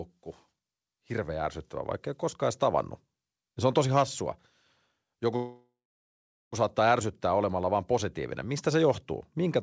mulkku. hirveän ärsyttävä, vaikka ei koskaan edes tavannut. Ja se on tosi hassua – joku saattaa ärsyttää olemalla vain positiivinen. Mistä se johtuu? Minkä